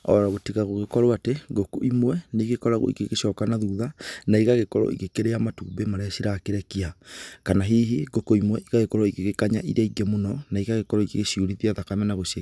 o tiga gũgĩkorwo atĩ, ngũkũ imwe nĩ igĩkoragwo igĩgĩcoka na thutha, na igagĩkorwo igĩkĩrĩa matumbĩ marĩa cirakĩrekia. Kana hihi ngũkũ ĩmwe igagĩkorwo igĩgĩkanya iria ingĩ mũno, na igagĩkorwo igĩgĩciurithia thakame na gũciĩkĩra